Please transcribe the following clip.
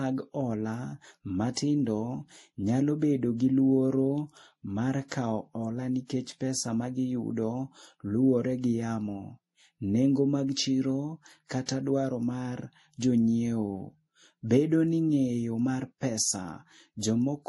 mag hola matindo nyalo bedo gi luoro mar kawo hola nikech pesa magiyudo luwore gi yamo. Nengo mag chiro kata dwaro ma jonyiewo. Bedo ni ng'eyo mar pesa. Jomoko